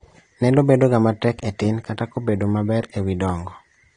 Neno bedo ga matek e tin kata kobedo maber e wi dongo